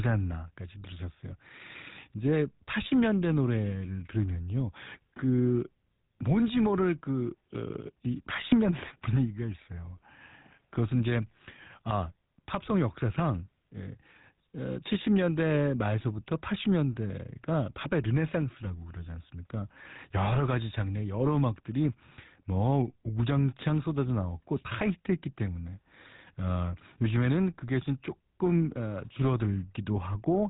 로잔나까지 들으셨어요. 이제 80년대 노래를 들으면요. 그 뭔지 모를 그이 어, 80년대 분위기가 있어요. 그것은 이제 아, 팝송 역사상 예, 70년대 어, 말서부터 80년대가 팝의 르네상스라고 그러지 않습니까? 여러 가지 장르, 여러 음악들이 뭐 우구장창 쏟아져 나왔고 타이트했기 때문에 어, 요즘에는 그게 좀 조금 어, 줄어들기도 하고